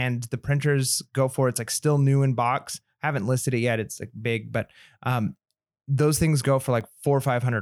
and the printers go for it's like still new in box. I haven't listed it yet. It's like big, but um, those things go for like four or five hundred